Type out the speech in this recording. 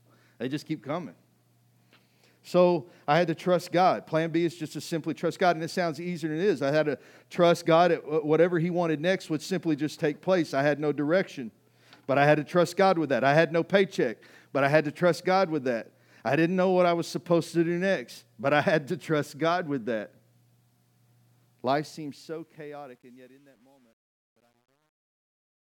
they just keep coming. So I had to trust God. Plan B is just to simply trust God, and it sounds easier than it is. I had to trust God at whatever He wanted next would simply just take place. I had no direction, but I had to trust God with that. I had no paycheck, but I had to trust God with that. I didn't know what I was supposed to do next, but I had to trust God with that. Life seems so chaotic, and yet in that moment that I know I'm supposed to trust